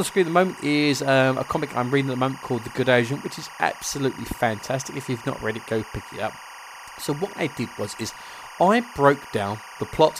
the screen at the moment is um, a comic I'm reading at the moment called The Good Asian, which is absolutely fantastic. If you've not read it, go pick it up. So what I did was is I broke down the plot